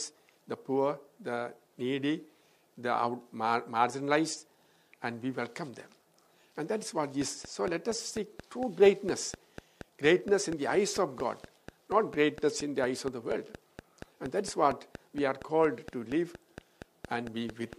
the poor, the needy, the out, mar marginalized, and we welcome them. And that is what is. So let us seek true greatness Greatness in the eyes of God, not greatness in the eyes of the world. And that's what we are called to live and be